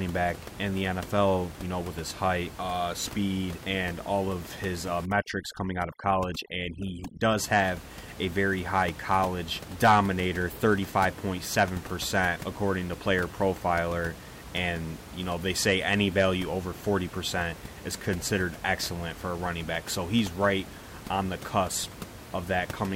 back in the NFL, you know, with his height, uh, speed, and all of his uh, metrics coming out of college. And he does have a very high college dominator, 35.7%, according to Player Profiler. And, you know, they say any value over 40% is considered excellent for a running back. So he's right on the cusp of that coming